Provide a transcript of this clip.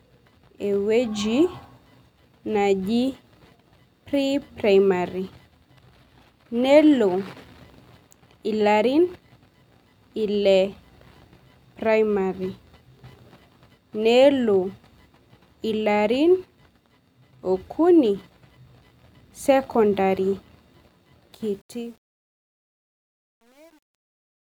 ewueji naji pri-primary nelo ilarin ile primary nelo ilarin okuni secondary kiti nelo